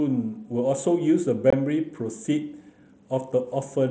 will also use the primary proceed of the offering